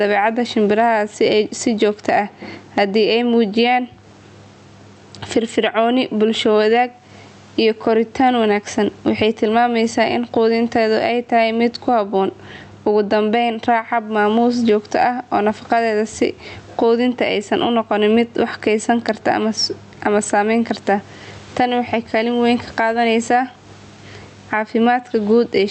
dabeecadda shinbirahaaga si joogto ah. Haddii ay muujiyaan firfircooni, bulsho wanaag iyo koritaan wanaagsan, waxay tilmaamaysaa in quudintaadu ay tahay mid ku habboon. Ugu dambeyn, raac hab-maamuus joogto ah oo nadaafadeed si quudinta aysan u noqon mid wasakhaysan ama sumaysan. Tani waxay kaalin weyn ka qaadanaysaa caafimaadka guud ee